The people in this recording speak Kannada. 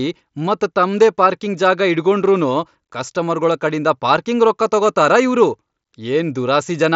ಮತ್ ತಮ್ದೇ ಪಾರ್ಕಿಂಗ್ ಜಾಗಾ ಇಟ್ಗೊಂಡ್ರುನೂ ಕಸ್ಟಮರ್ಗೊಳ ಕಡಿಂದ ಪಾರ್ಕಿಂಗ್ ರೊಕ್ಕಾ ತೊಗೊತಾರ ಇವ್ರು? ಏನ್ ದುರಾಸಿ ಜನ